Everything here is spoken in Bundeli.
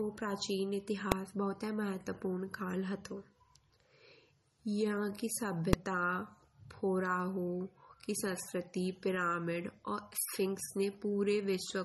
को प्राचीन इतिहास बहुत ही महत्वपूर्ण कल हतो। यहा की सभ्यता ई संस्क्रति पिरामिड और स्विंग्स ने पूरे देश